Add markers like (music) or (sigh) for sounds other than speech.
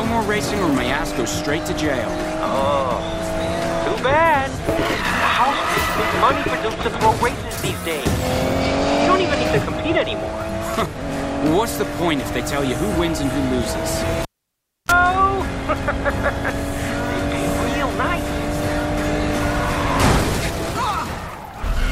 more racing or my ass goes straight to jail. Oh, too bad. The house it's money for Duke to throw races these days. You don't even need to compete anymore. (laughs) What's the point if they tell you who wins and who loses? bro! (laughs) real nice.